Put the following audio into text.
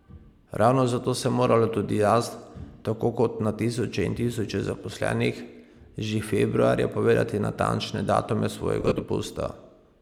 Ravno zato sem morala tudi jaz, tako kot na tisoče in tisoče zaposlenih, že februarja povedati natančne datume svojega dopusta.